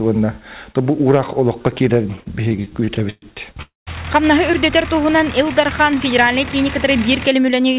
уонна то бу урах олоққа кирер Қамнаһы үрдетер туһунан Илдархан федеральный клиникатары бир келемүләне